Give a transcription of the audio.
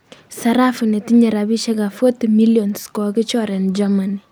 sarafu netinye rapishek ap 40 millions kokokichor en Germany